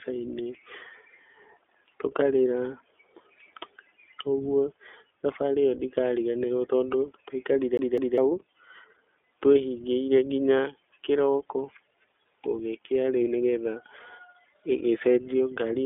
ndirica-inĩ tũkarĩra, ũguo thabarĩ ĩyo ndikariganĩrwo, tondũ twaikarire hau twĩhingĩire nginya kĩroko gũgĩkĩa rĩu, nĩgetha gĩcenjio ngari